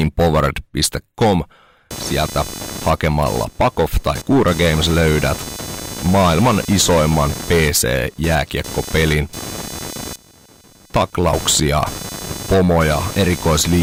store.steampowered.com sieltä hakemalla Pakoff tai Kuura Games löydät maailman isoimman PC-jääkiekkopelin taklauksia pomoja, erikoisliikkeitä,